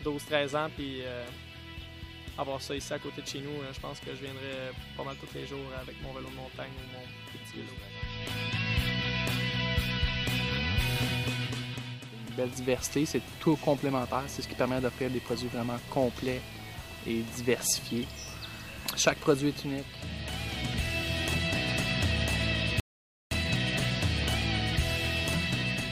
euh, ans puis euh, avoir ça ici à côté de chez nous. je pense que je viendrais pas mal tous les jours avec mon vélo de montagne ou mon petit vélo. diversité, c'est tout complémentaire, c'est ce qui permet d'offrir des produits vraiment complets et diversifiés. Chaque produit est unique.